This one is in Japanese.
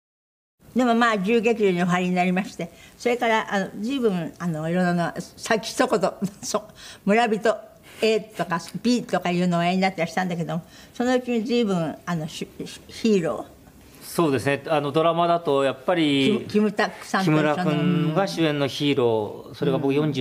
でもまあ銃撃銃にお入りになりましてそれから随分いろんなさっきひと言 「村人 Ａ とか Ｂ とかいうのをおやりになってらしたんだけどもそのうちに随分あのヒーローそうですねあのドラマだとやっぱり木村君が主演のヒーローそれが僕47